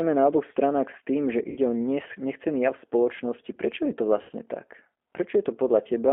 na oboch stranách s tým, že ide o nechcený jav spoločnosti, prečo je to vlastne tak? Prečo je to podľa teba